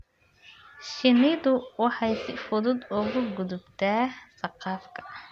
Shinnidu waxay si fudud uga gudubtaa saqafka.